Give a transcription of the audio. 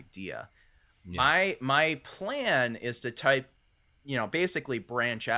idea. Yeah. My my plan is to type you know basically branch